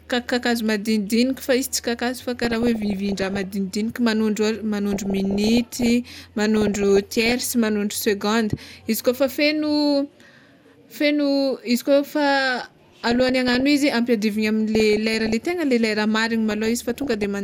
kakakakazo madinidiniky fa izy tsy kakazo fa kara hoe vy vindraha madinidiniky magnôndro o- magnondro minity, magnondro tierce, magnondro second izy kôfa feno feno, izy kôfa alohan'ny hagnagno izy ampiadivina amle lera tegna le lera marigny malôha izy fa tonga de